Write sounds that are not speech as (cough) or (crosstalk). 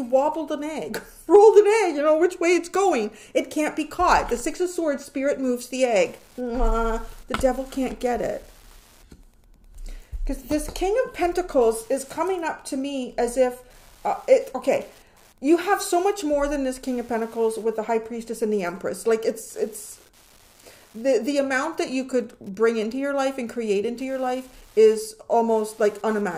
wobbled an egg (laughs) rolled an egg you know which way it's going it can't be caught the six of swords spirit moves the egg Mwah. the devil can't get it because this king of pentacles is coming up to me as if uh, it okay you have so much more than this king of pentacles with the high priestess and the empress like it's it's the the amount that you could bring into your life and create into your life is almost like